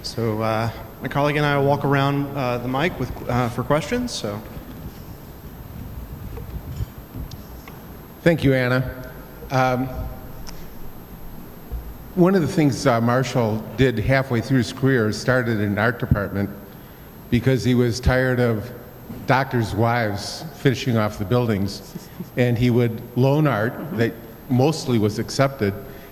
So uh, my colleague and I will walk around uh, the mic with, uh, for questions. So. Thank you, Anna. Um, one of the things uh, Marshall did halfway through his career started an art department because he was tired of doctors' wives finishing off the buildings. And he would loan art that mostly was accepted,